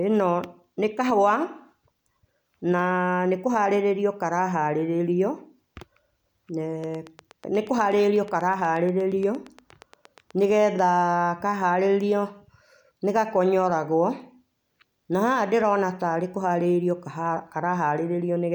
ĩno nĩ kahũa na kũharĩrĩrio karaharĩrio na nĩkũharĩrĩrio karaharĩrio nĩgetha kaharĩrĩrio nĩgakonyoragwo na haha ndĩrona tarĩ kũharĩrĩrĩrio karaha harĩrĩrio